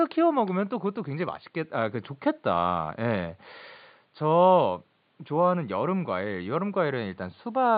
키워 먹으면 또 그것도 굉장히 맛있겠, 다 아, 그, 좋겠다. 예. 저, 좋아하는 여름 과일. 여름 과일은 일단 수박이